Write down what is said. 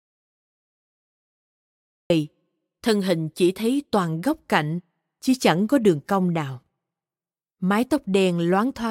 gầy, thân hình chỉ thấy toàn góc cạnh, chứ chẳng có đường cong nào. Mái tóc đen loáng thoáng